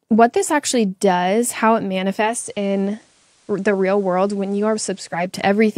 what this actually does, how it manifests in the real world when you are subscribed to everything,